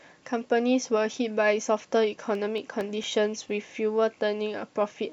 companies were hit by softer economic conditions with fewer turning a profit